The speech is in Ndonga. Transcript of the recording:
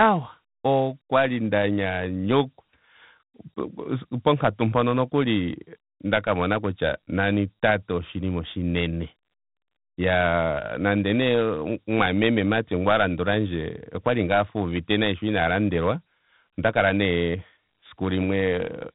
okwali nda nyanyukwa. ponkatu mpono nokuli ndaka mona kutya nani tate oshinima oshinene. Iyaa nande nee mumwameme mati ngu a landulandje okwali ngaa afa uuvite nayi sho inaa landelwa. onda kala nee siku limwe